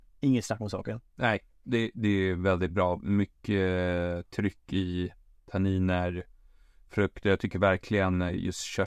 Inget snack om saken. Nej, det, det är väldigt bra. Mycket eh, tryck i tanniner, frukter. Jag tycker verkligen just